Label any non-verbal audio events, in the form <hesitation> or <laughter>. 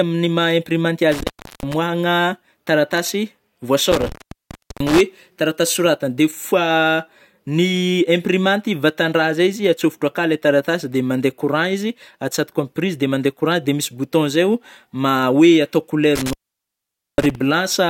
amigny maha imprimanty azy amoahagna taratasy vôasôratra, oe taratasy soratagna de fo a <hesitation> ny <hesitation> imprimanty vatan-draha zay izy atsôfotro aka le taratsay de mandeha courant izy, atsatoko am prizy de mande courant de misy bouton zaio ma <hesitation> oe atao couleur blanc <hesitation>